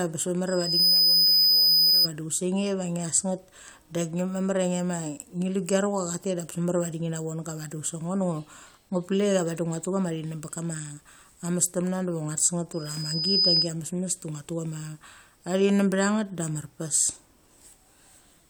abes von genga rocha mamar chusek nge va ngias nget. Dak ngem mamar ia ngema ngilu gerocha tet da bes mamar vadi ngina. Vadi chusek ngo piek ia ngua tu chama chinem be kama mestemne diva ngua tes nget ura chama git ma gia mesmes de ngua tu chinem ba nget da mar pes.